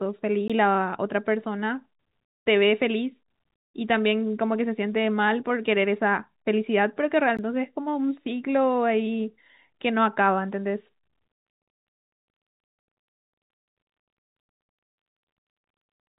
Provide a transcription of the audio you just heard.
sos feliz y la otra persona te ve feliz y también como que se siente mal por querer esa felicidad, pero que realmente Entonces, es como un ciclo ahí que no acaba, ¿entendés?